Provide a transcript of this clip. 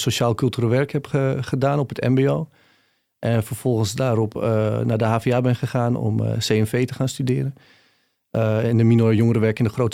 sociaal-cultureel werk heb gedaan op het MBO. En vervolgens daarop naar de HVA ben gegaan om CNV te gaan studeren. en de minor jongerenwerk in de grote